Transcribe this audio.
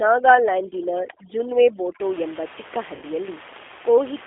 ನಾಗಾಲ್ಯಾಂಡಿನ ಜುನ್ವೆಬೋಟೋ ಎಂಬ ಚಿಕ್ಕ ಹಳ್ಳಿಯಲ್ಲಿ ಕೋಹಿತೋ